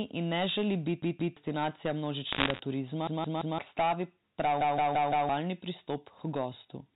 in ne želi biti destinacija množičnega turizma, ampak stavi prav na individualni pristop h gostu.